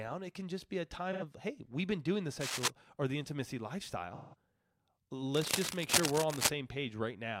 It can just be a time of, hey, we've been doing the sexual or the intimacy lifestyle. Let's just make sure we're on the same page right now